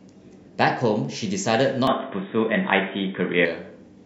back home she decided not to pursue an I T career